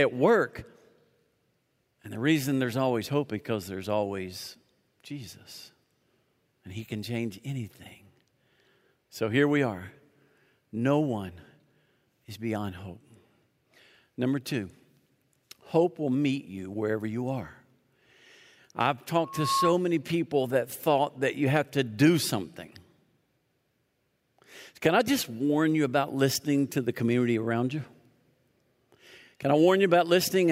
at work. And the reason there's always hope because there's always Jesus. And he can change anything. So here we are. No one is beyond hope. Number 2. Hope will meet you wherever you are. I've talked to so many people that thought that you have to do something can I just warn you about listening to the community around you? Can I warn you about listening